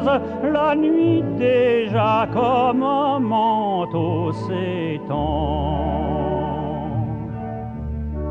la nuit déjà comme un manteau s'étend.